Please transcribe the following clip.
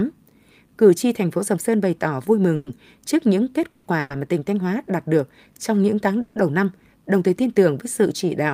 cử tri thành phố Sầm Sơn bày tỏ vui mừng trước những kết quả mà tỉnh Thanh Hóa đạt được trong những tháng đầu năm, đồng thời tin tưởng với sự chỉ đạo,